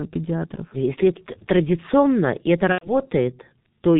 педиатров? Если это традиционно и это работает, то